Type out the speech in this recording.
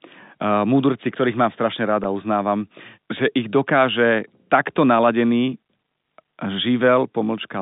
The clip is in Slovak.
uh, múdrci, ktorých mám strašne ráda uznávam, že ich dokáže takto naladený živel, pomlčka